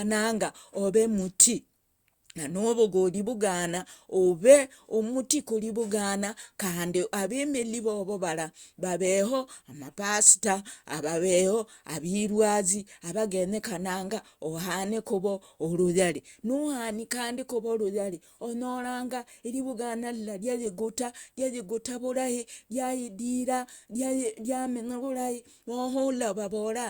ove mtii nanuvuguu rivugana ove mtii kurivugana kandi avimili vovo vara vaveho na pasta. veyo mwirwazi, genyekananga kuvo uruyari nuhani kuvoo kandi uruyari onyoranga irivugana lla ryayiguta. ryayiguta vurahi ryadira. ryamenya vurahi. muhula avora